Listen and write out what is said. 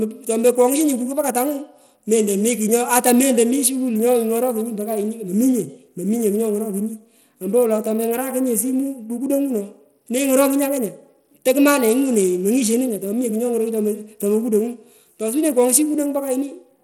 tomokworigsho nye kukui ompo katangu melo mi skukuli chongrokunyi mominye mominye kugh nyongorokunyi ompo wolo tonungarakunyinye simingu kukudanga no nenyu ngorokunyi anga nya tokumanengu ne mongishenonyi tomomimye kugh nyongoroke mpo kukudongu tosuwinenyi kwoghshi kukudongu mpo kaini